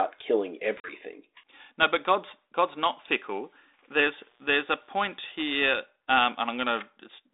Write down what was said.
killing everything. No, but God's God's not fickle. There's there's a point here, um, and I'm going to